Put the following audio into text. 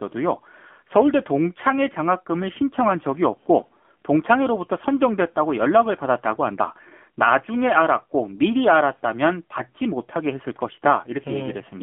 서울대 동창회 장학금을 신청한 적이 없고 동창회로부터 선정됐다고 연락을 받았다고 한다. 나중에 알았고 미리 알았다면 받지 못하게 했을 것이다. 이렇게 음, 얘기를 했습니다.